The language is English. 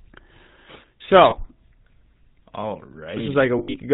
So, all right. This was like a week ago.